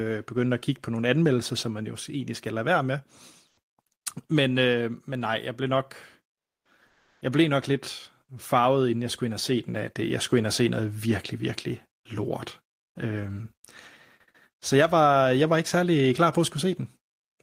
Øh, begyndte at kigge på nogle anmeldelser, som man jo egentlig skal lade være med. Men, øh, men nej, jeg blev nok jeg blev nok lidt farvet, inden jeg skulle ind og se den, af det. Øh, jeg skulle ind og se noget virkelig, virkelig lort. Øh, så jeg var, jeg var ikke særlig klar på at skulle se den,